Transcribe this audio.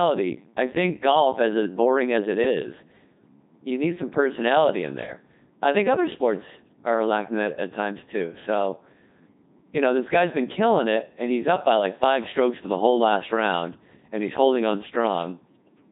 I think golf, as as boring as it is, you need some personality in there. I think other sports are lacking that at times too. So, you know, this guy's been killing it, and he's up by like five strokes for the whole last round, and he's holding on strong.